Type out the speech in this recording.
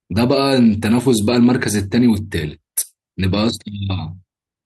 ده بقى التنافس بقى المركز التاني والتالت نبقى يا اسطى